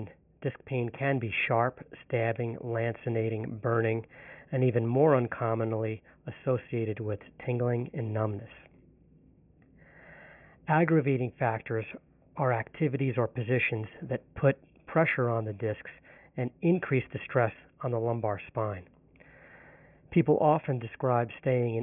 disc pain can be sharp, stabbing, lancinating, burning, and even more uncommonly associated with tingling and numbness. Aggravating factors are activities or positions that put pressure on the discs and increase the stress on the lumbar spine. People often describe staying in